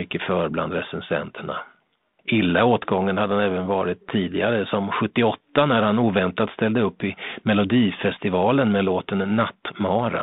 mycket för bland recensenterna. Illa åtgången hade han även varit tidigare, som 78 när han oväntat ställde upp i Melodifestivalen med låten Nattmara.